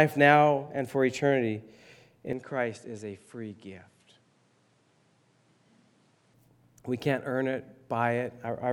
life now and for eternity in Christ is a free gift. We can't earn it, buy it. I, I